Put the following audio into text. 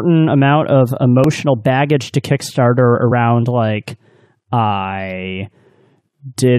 amount of emotional baggage to Kickstarter around like I